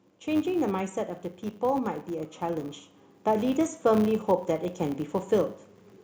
changing the mindset of the people might be a challenge but leaders firmly hope that it can be fulfilled